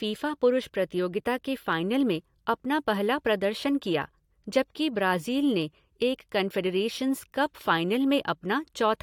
FIFA पुरुष प्रतियोगिता के फ़ाइनल में अपना पहला प्रदर्शन किया, जबकि ब्राज़ील ने एक कन्फ़ेडरेशन्स कप फ़ाइनल में अपना चौथा